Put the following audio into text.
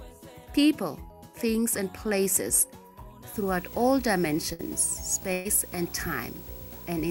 People, things, and places throughout all dimensions, space, and time, and in this